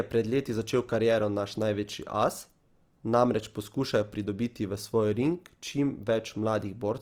pred leti začel kariero naš največji as, namreč poskušajo pridobiti v svoj ring čim več mladih